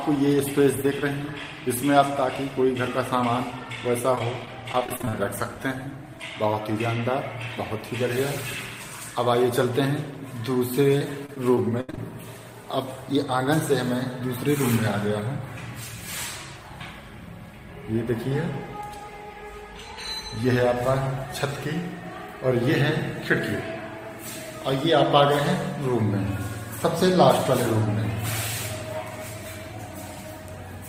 आपको ये स्पेस देख रहे हैं इसमें आप ताकि कोई घर का सामान वैसा हो आप इसमें रख सकते हैं बहुत ही जानदार बहुत ही बढ़िया अब आइए चलते हैं दूसरे रूम में अब ये आंगन से मैं दूसरे रूम में आ गया हूँ ये देखिए ये है आपका छत की और ये है खिड़की और ये आप आ गए हैं रूम में सबसे लास्ट वाले रूम में